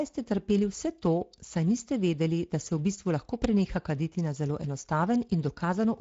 ste trpeli vse to, saj niste vedeli, da se v bistvu lahko preneha kaditi na zelo enostaven in dokazano